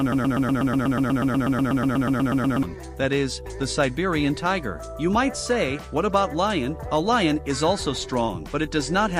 long, that is, the Siberian Siberian tiger. You might say, what about lion? A lion is also strong, but it does not have